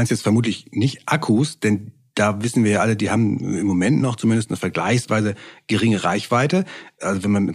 jetzt vermutlich nicht Akkus, denn da wissen wir ja alle, die haben im Moment noch zumindest eine vergleichsweise geringe Reichweite. Also wenn man mit